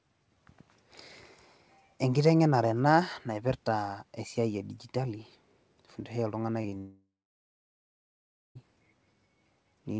enkiteng'enare ena napirta esiai edigitol isumitai iltung'anak ,tiyieu